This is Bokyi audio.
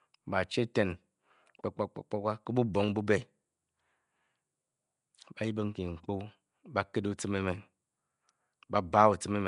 bondu eten mbe kpakpa, ba yip ng kiinkpu ke bubong mbu ete, da-ket ocim, ba-ban o-oim emen